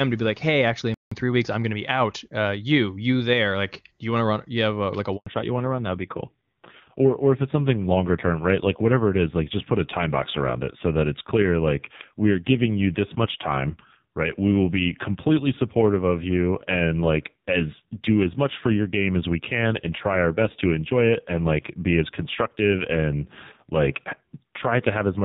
to be like, "Hey, actually, in three weeks, I'm going to be out. Uh, you, you there? Like, do you want to run? You have a, like a one shot you want to run? That would be cool." Or, or if it's something longer term, right? Like whatever it is, like just put a time box around it so that it's clear. Like we are giving you this much time right? We will be completely supportive of you and like as do as much for your game as we can and try our best to enjoy it and like be as constructive and like try to have as